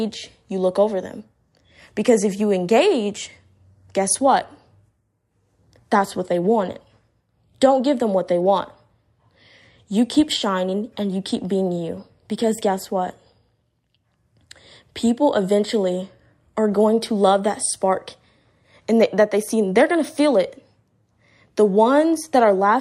you look over them. Because if you engage, guess what? That's what they wanted. Don't give them what they want. You keep shining and you keep being you because guess what? People eventually are going to love that spark and they, that they see they're going to feel it. The ones that are laughing,